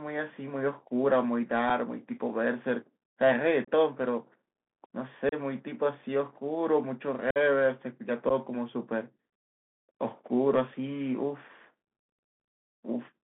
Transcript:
muy así, muy oscura, muy dark, muy tipo Berserk. O sea, Es reggaetón, pero no sé, muy tipo así oscuro, mucho reverb, se escucha todo como súper oscuro, así, uff, uff,